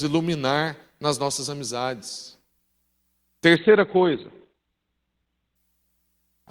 iluminar nas nossas amizades. Terceira coisa,